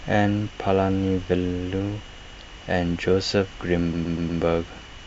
N Palanivelu and Joseph Grimberg